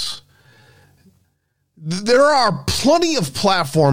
There are plenty of platforms